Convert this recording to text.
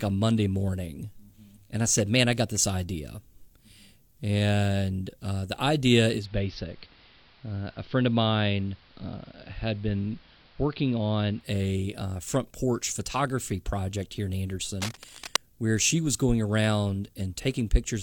a Monday morning, and I said, Man, I got this idea. And uh, the idea is basic uh, a friend of mine uh, had been working on a uh, front porch photography project here in Anderson where she was going around and taking pictures